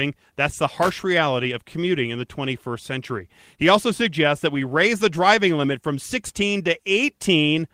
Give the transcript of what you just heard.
That's the harsh reality of commuting in the 21st century. He also suggests that we raise the driving limit from 16 to 18